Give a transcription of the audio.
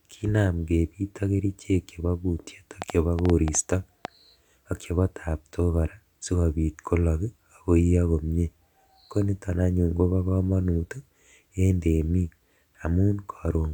kinam kebit ok kerichek chebo kutyet ak chebo koristo ak chebo taptok koraa sikobit kolok ii ak koiyo komie ,koniton anyun kobo komonut en temik amun koron